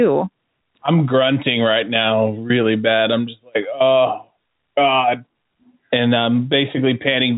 do i'm grunting right now really bad i'm just like oh god and i'm basically panning